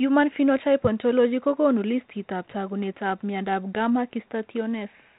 Human Phenotype Ontology kokoonu listiitab taakunetaab myondap Gamma cystathionase.